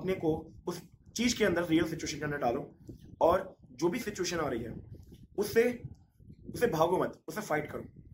अपने को उस चीज़ के अंदर रियल सिचुएशन के अंदर डालो और जो भी सिचुएशन आ रही है उससे उसे भागो मत उसे फाइट करो